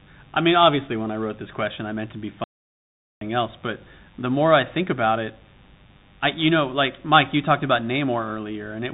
I mean, obviously, when I wrote this question, I meant to be funny anything else. But the more I think about it, I you know, like Mike, you talked about Namor earlier, and it